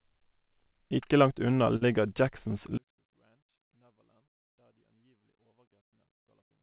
Ikke langt unna ligger Jacksons luksusranch Neverland, der de angivelige overgrepene skal ha funnet sted.